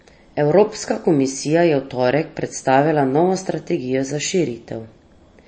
Evropska komisija je v torek predstavila novo strategijo za širitev.